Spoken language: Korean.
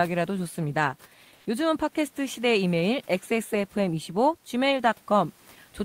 이야기라도 좋습니다. 요즘은 팟캐스트 시대 이메일 xsfm25 gmail.com